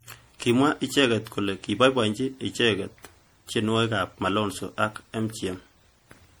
Kimwa icheket kole kiboiboji icheket tienwokik ab Malonza ak MGM.